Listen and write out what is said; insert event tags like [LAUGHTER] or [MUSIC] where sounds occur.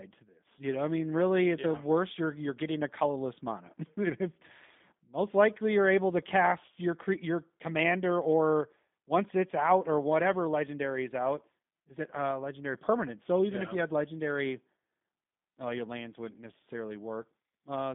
to this, you know. I mean, really, at yeah. the worst, you're you're getting a colorless mana. [LAUGHS] Most likely, you're able to cast your cre- your commander, or once it's out, or whatever legendary is out, is it uh, legendary permanent? So even yeah. if you had legendary Oh, your lands wouldn't necessarily work. Uh,